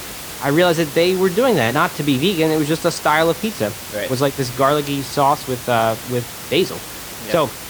I realized that they were doing that not to be vegan. It was just a style of pizza. Right. It was like this garlicky sauce with uh, with basil. So